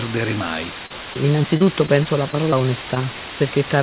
perdere mai? Innanzitutto penso alla parola onestà perché